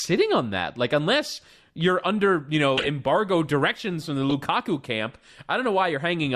sitting on that? Like unless you're under, you know, embargo directions from the Lukaku camp. I don't know why you're hanging